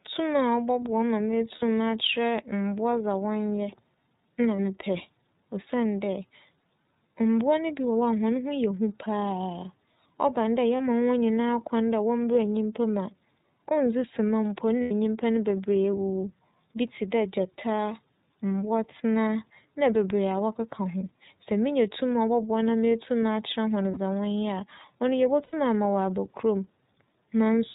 Tum a ͻbͻboa ma meetum m'akyerɛ mbowa dza wͻnyɛ nna mepɛ osiandɛ mbowa no bi wͻ hͻ a hͻnho yɛ hu paa. ͻba no dɛ yɛma hͻn kwan dɛ wͻmbra nyimpa mu a, onndzi sema mpo nna enyimpa no beberee ewuwu. Bi tse dɛ gyata, mbowatsena nna beberee a wͻkeka ho. Sɛ minya tum a ͻbͻboa ma m'akyerɛ hͻn dza wͻnyɛ a, ͻno yebotum ama wͻaba kurow mu naaso